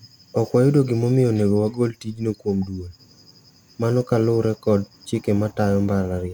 "Okwayudo gimomio onego wagol tijno kuom duol. Mano kalure kod chike matao Mbalariany.